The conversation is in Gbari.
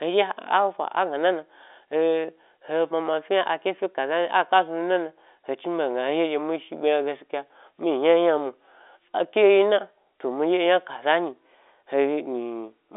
He ɗye how far, agna nana eh-he mama fye a ke fye kaza nyi, a ka snu snu nana, he chni ɓe hegna ɗye, ɗye mi shi ɓe yna gaskya mi yi ynayna mwo, a ke wo yina to mi ɗye eyna ka za nyi, he zhi, mmm